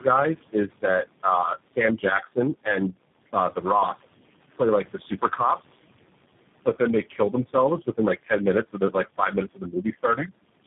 guys is that uh, Sam Jackson and uh, The Rock play like the super cops, but then they kill themselves within like ten minutes of the like five minutes of the movie starting